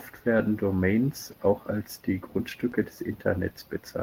Oft werden Domains auch als die „Grundstücke des Internets“